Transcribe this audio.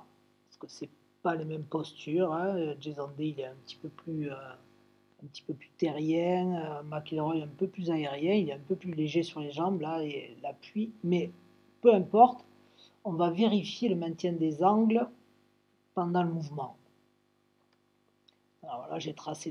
parce que c'est pas les mêmes postures. Hein. Jason Day, il est un petit peu plus, euh, petit peu plus terrien, euh, est un peu plus aérien, il est un peu plus léger sur les jambes, là, et l'appui, mais peu importe, on va vérifier le maintien des angles pendant le mouvement. Alors là, j'ai tracé